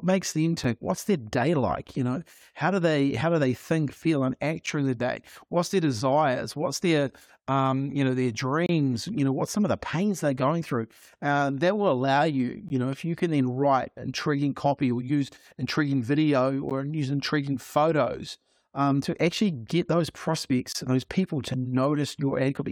makes them tick. What's their day like? You know, how do they how do they think, feel, and act during the day? What's their desires? What's their um, you know, their dreams? You know, what's some of the pains they're going through? Uh, that will allow you, you know, if you can then write intriguing copy or use intriguing video or use intriguing photos um, to actually get those prospects, those people to notice your ad copy.